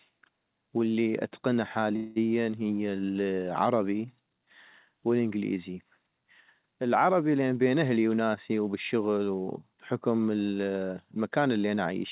والي اتقنا حالياً هي العربي والانجليزي - العربي لان بين اهلي وناسي وبالشغل وبحكم المكان الي أنا عيش